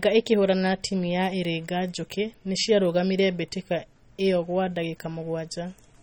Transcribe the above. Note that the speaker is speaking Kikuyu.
ĩkĩhurana na timũ ya Ĩringa njũkĩ nĩciarũgamirie mbĩtĩka io gwa dagĩka mũgwaja